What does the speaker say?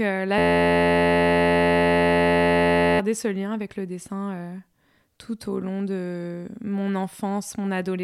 euh, là, gardé ce lien avec le dessin tout au long de mon enfance, mon